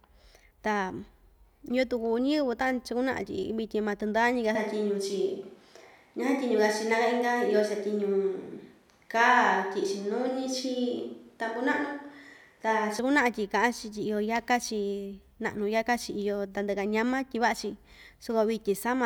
ta iyo tuku ñɨvɨ ta'a chakuna'a tyi vityin ma tɨndañi‑ka chatyiñu‑chi ña chatyiñuka‑chi na ka inka iyo‑chi chatyiñu kaa tyi'i‑chi nuñi‑chi tampu na'nu ta chakuna'a tyi ka'an‑chi tyi iyo yáka‑chi na'nu yáka‑chi iyo tandɨ'ɨ‑ka ñama tyiva'a‑chi soko vityin sama